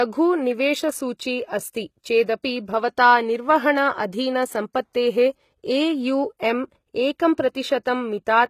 लघु निवेशसूची अस्ति चेदपि भवता निर्वहण अधीन सम्पत्तेः ए.यु.एम् एकंप्रतिशतम् मितात्